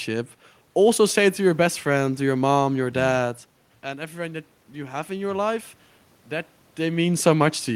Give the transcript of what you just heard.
also say to your best friend, to your mom, your mm. dad, and everyone that you have in your life that they mean so much to